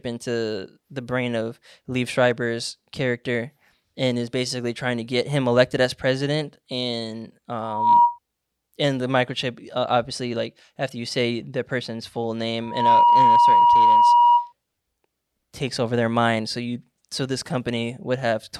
into the brain of Liev Schreiber's character and is basically trying to get him elected as president and um, and the microchip uh, obviously like after you say the person's full name in a in a certain cadence takes over their mind so you so this company would have